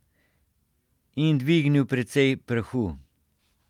In dvignil precej prahu.